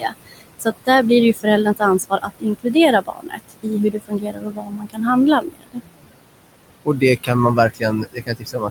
Mm. Så att där blir det ju föräldrarnas ansvar att inkludera barnet i hur det fungerar och vad man kan handla med. Mm. Och det kan man verkligen, jag kan tipsa om att det